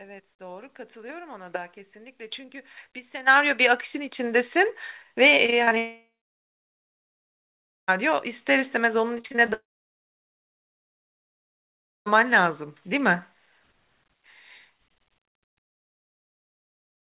evet doğru katılıyorum ona da kesinlikle. Çünkü bir senaryo bir akışın içindesin ve e, hani senaryo. İster istemez onun içine anlaman lazım, değil mi?